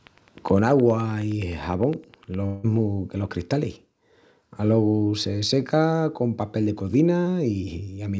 Con augua i xabón, lo mesmu que los cristalis. Alogu se seca con papel de cozina i a